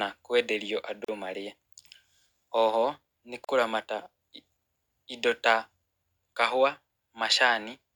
kwenderio andũ marĩe, oho nĩkũramata indo ta kahua macani,